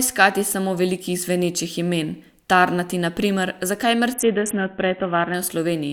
iskati samo velikih zvenečih imen, tarnati na primer, zakaj Mercedes ne odpre tovarne v Sloveniji.